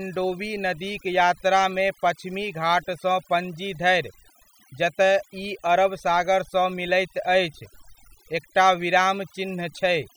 मंडोवी नदीक यात्रामे पच्छिमी घाटसँ पणजी धरि, जतय ई अरब सागरसँ मिलैत अछि, एकटा विराम चिह्न छै।